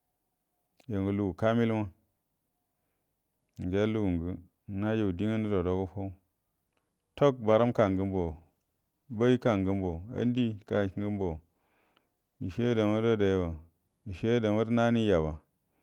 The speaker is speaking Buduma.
yungə lugu kamilma, ga lungungə na cəaffu die ngə nərara gəfaw tak baram kangə mba, mbay kanguə mba, andy ka’ ngəmbo, dəce adamarə adayaba doce adamarə nani yaba